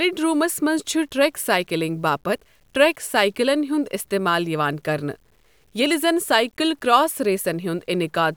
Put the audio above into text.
ویلڈرومَس منٛز چھُ track cycling باپتھ ٹریک سائیکلَن ہُنٛد استعمال یِوان کرنہٕ، ییٚلہِ زَنہٕ سائکل کراس ریسَن ہُنٛد انعقاد